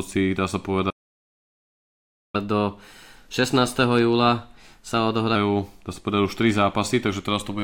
dá sa povedať, do 16. júla sa odohrajú, dá sa povedať, už 3 zápasy, takže teraz to bude